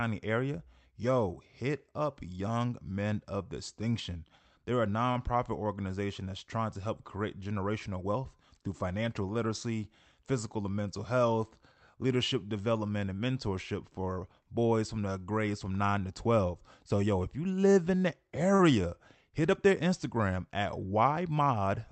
County area? Yo, hit up Young Men of Distinction. They're a nonprofit organization that's trying to help create generational wealth through financial literacy, physical and mental health, leadership development, and mentorship for boys from the grades from 9 to 12. So, yo, if you live in the area hit up their Instagram at YMOD,